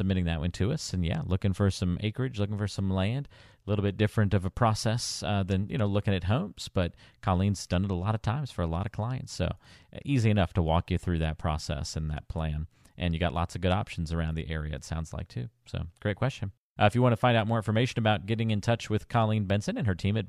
submitting that one to us. And yeah, looking for some acreage, looking for some land. A little bit different of a process uh, than you know looking at homes, but Colleen's done it a lot of times for a lot of clients. So uh, easy enough to walk you through that process and that plan. And you got lots of good options around the area. It sounds like too. So great question. Uh, if you want to find out more information about getting in touch with Colleen Benson and her team at